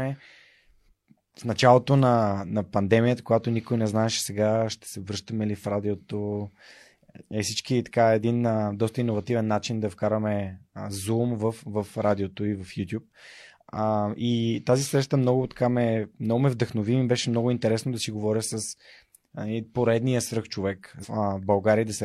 в началото на, на пандемията, когато никой не знаеше сега ще се връщаме ли в радиото, е всички така един а, доста иновативен начин да вкараме а, Zoom в, в радиото и в YouTube. А, и тази среща много така ме, много ме вдъхнови, и беше много интересно да си говоря с а, поредния свръхчовек а, България, да се